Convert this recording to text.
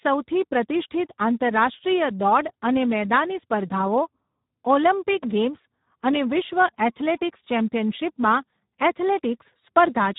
સૌથી પ્રતિષ્ઠિત આંતરરાષ્ટ્રીય દોડ અને મેદાની સ્પર્ધાઓ ઓલિમ્પિક ગેમ્સ અને વિશ્વ એથ્લેટિક્સ ચેમ્પિયનશિપમાં એથ્લેટિક્સ સ્પર્ધા